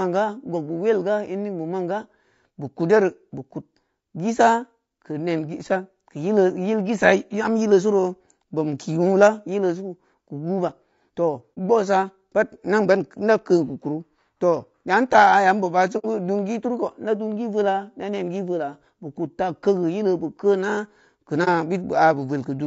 manga gog be welga in ningbe manga beu kudyeri beu kud gisa keu nen gisa keu yile-yil gisa am yilero bobm ki wula yile su keu guba tooh gbousa pat indan ban idan keun keu kuru tooh yan taya yan baba a seng-geu dun gi turu koh ida dungi voh i da nen gi vda i kud ta kegi yilebe keuna keuna bid abu vol keu dun